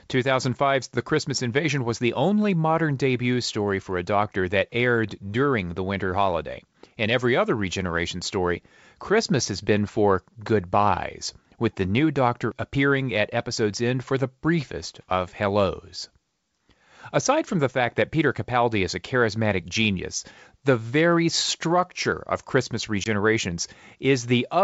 2005's The Christmas Invasion was the only modern debut story for a doctor that aired during the winter holiday. In every other regeneration story, Christmas has been for goodbyes, with the new doctor appearing at episode's end for the briefest of hellos. Aside from the fact that Peter Capaldi is a charismatic genius, the very structure of Christmas regenerations is the